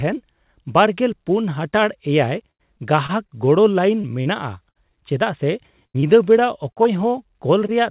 ᱴᱷᱮᱱ ᱒᱔/᱗ ᱜᱟᱦᱟᱠ ᱜᱚᱲᱚ ᱞᱟᱹᱭᱤᱱ ᱢᱮᱱᱟᱜᱼᱟ ᱪᱮᱫᱟᱜ ᱥᱮ ᱧᱤᱫᱟᱹ ᱵᱮᱲᱟ ᱚᱠᱚᱭ ᱦᱚᱸ ᱠᱚᱞ ᱨᱮᱭᱟᱜ